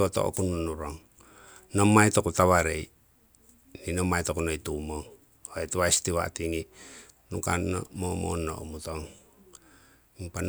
to'kungno nurong, nommai toku tawarei. Ni nommai tokunoi tumong, ho advise tiwa' tingi nukanno momonno omutong impa